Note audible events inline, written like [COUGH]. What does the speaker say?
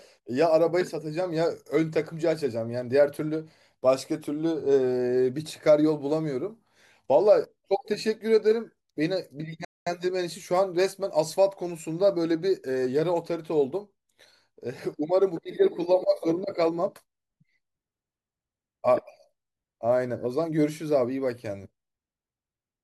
ya arabayı satacağım ya ön takımcı açacağım. Yani diğer türlü başka türlü eee, bir çıkar yol bulamıyorum. Vallahi çok teşekkür ederim. Beni bilgilendirmen için şu an resmen asfalt konusunda böyle bir eee, yarı otorite oldum. [LAUGHS] Umarım bu bilgileri kullanmak zorunda kalmam. A- Aynen. O zaman görüşürüz abi. İyi bak kendine.